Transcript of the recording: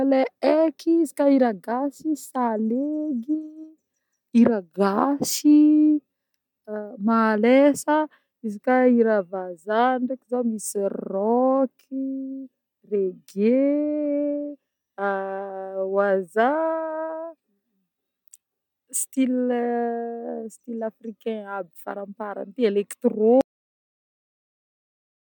le eky, izy koà hira gasy: salegy, hira gasy-y, a-malesa, izy koà hira vazah ndreky zô misy rock, reggae, wazaa, style style africain aby faramparany ty, électro,